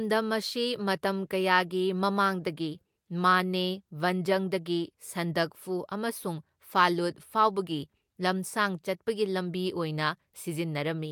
ꯂꯃꯗꯝ ꯑꯁꯤ ꯃꯇꯝ ꯀꯌꯥꯒꯤ ꯃꯃꯥꯡꯗꯒꯤ ꯃꯥꯅꯦ ꯚꯟꯖꯪꯗꯒꯤ ꯁꯟꯗꯛꯐꯨ ꯑꯃꯁꯨꯡ ꯐꯥꯂꯨꯠ ꯐꯥꯎꯕꯒꯤ ꯂꯝꯁꯥꯡ ꯆꯠꯄꯒꯤ ꯂꯝꯕꯤ ꯑꯣꯏꯅ ꯁꯤꯖꯤꯟꯅꯔꯝꯃꯤ꯫